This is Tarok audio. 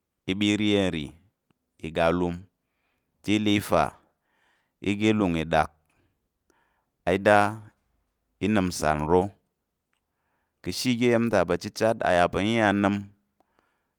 i ɓa i ri iya̱m nri iga alum i le i fa i ga lung iɗak ida i nəm nsal nro ka̱ ashe oga iya̱m ta pa̱ chichat niya n nəm